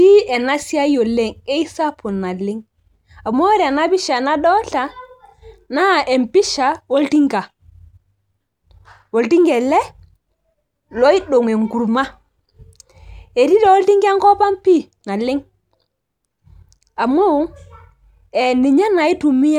enasiai oleng' eisapuk naleng. Amu wore ena pisha nadoolta, naa empisha oltinga. Oltinga ele oidong enkurma. Etii taa oltinga enkop ang' pii naleng. Amu, ninye naa itumiyiai